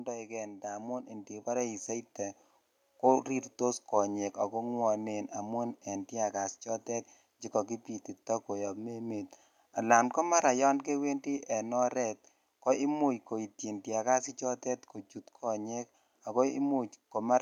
amun ndibore isoite ko rirtos konyek ak ko ng'wonen amun en tiagas chotet chekokibitito koyom emet alaan ko mara yoon kewendi en oreet ko imuch koityin tiagas ichotet kochut konyek ak ko imuch komara